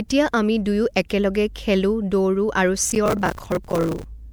তেতিয়া আমি দুয়ো একেলগে খেলো, দৌৰো, আৰু চিঞৰ বাখৰ কৰোঁ।